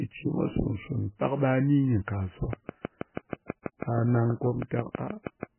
ce mwa sòn sòn. Pak ɓa ni nyɨ nkàsuwa, nang komtak